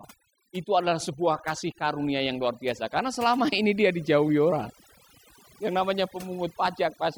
itu adalah sebuah kasih karunia yang luar biasa. Karena selama ini dia dijauhi orang. Yang namanya pemungut pajak pasti